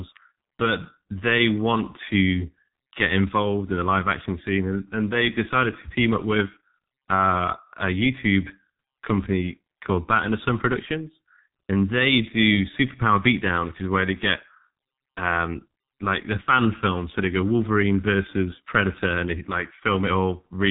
but they want to get involved in the live action scene, and, and they've decided to team up with uh, a YouTube company called Bat in the Sun Productions, and they do Superpower Beatdown, which is where they get um, like the fan films. So they go Wolverine versus Predator, and they like film it all really,